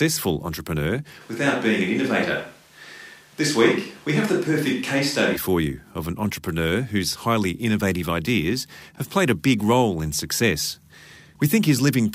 successful entrepreneur, without being an innovator? This week, we have the perfect case study for you of an entrepreneur whose highly innovative ideas have played a big role in success. We think he's living